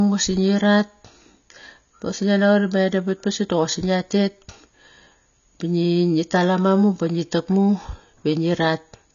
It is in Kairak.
bo qosi ngi rat. Boqosi ngia naqot i meda vatpasat doqosi ngia tet ba ngi tal ama mung ba ngi tak mu ve ngirat.